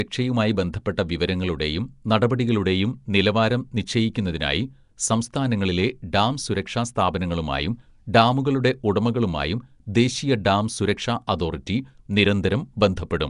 സുരക്ഷയുമായി ബന്ധപ്പെട്ട വിവരങ്ങളുടെയും നടപടികളുടെയും നിലവാരം നിശ്ചയിക്കുന്നതിനായി സംസ്ഥാനങ്ങളിലെ ഡാം സുരക്ഷാ സ്ഥാപനങ്ങളുമായും ഡാമുകളുടെ ഉടമകളുമായും ദേശീയ ഡാം സുരക്ഷാ അതോറിറ്റി നിരന്തരം ബന്ധപ്പെടും. "